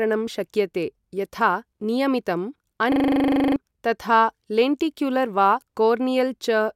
शक्यते यथा नियमितम् थथा लेण्टिक्युलर् वा कोर्नियल् च